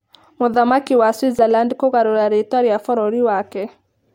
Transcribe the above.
Mũthamaki wa Swaziland Kũgarũra Rĩĩtwa rĩa Bũrũri Wake